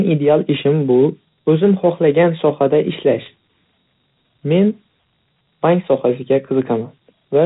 ideal ishim bu o'zim hohlagan sohada ishlash. Men bank sohasiga qiziqaman va